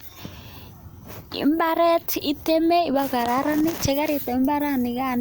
Mbaret iteme mba ko kararanit ye karitem mbaret negain